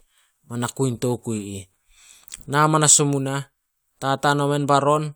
ma na kui in tokui ih. Na manas omu na, tataan omen baron,